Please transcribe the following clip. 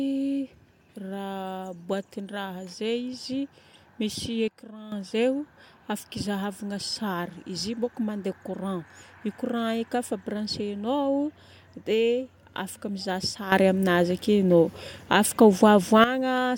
raha boatin-draha zay izy, misy écran zay afaka izahavagna sary. Izy io bôko mandeha courant. Io courant io kafa branchénao dia afaka mizaha sary aminazy ake anao. Afaka ovoavoagna